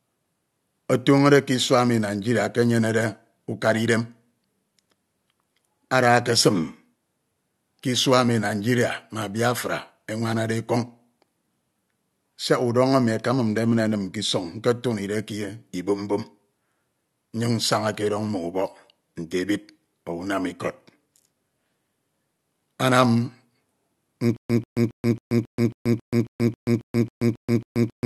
ọtọñọ de ukara idem ada ekesim ke isua emu Nigeria ma Biafra enwanade ekọñ siak udọñọ isoñ Nketuñide ke ibum bum nnyin nsaña ke enọñ ma ubak ntr ebid ọ unam ikod. Anam nkon